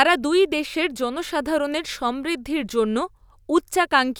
তারা দুই দেশের জনসাধারণের সমৃদ্ধির জন্য উচ্চাকাঙ্খীও।